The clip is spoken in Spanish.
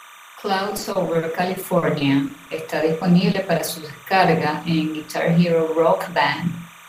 Clouds Over California está disponible para su descarga en "Guitar Hero Rock Band".